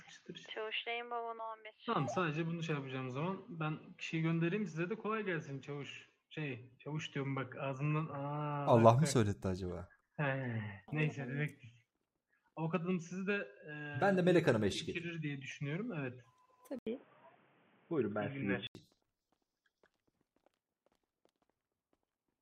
sıkıştır işte. Çavuşlayın babanı 15. Tamam sadece bunu şey yapacağım o zaman. Ben kişiyi göndereyim size de kolay gelsin çavuş. Şey çavuş diyorum bak ağzımdan. Aa, Allah mı bak. söyletti acaba? He, neyse dedektif. Avukat hanım sizi de e, Ben de Melek Hanım'a eşlik edeyim. diye düşünüyorum. Evet. Tabii. Buyurun ben İyi sizi geçireyim.